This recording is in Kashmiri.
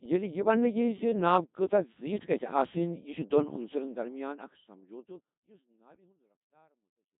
ییٚلہِ یہِ ونٛنہٕ یِیہِ زِ ناو کۭژاہ زیٹھۍ گژھہِ آسٕنۍ، یہِ چھُ دۄن عُنصرَن درمیان اکھ سمجوتٕہ یُس ناوِ ہٕنٛز رفتار متٲثِر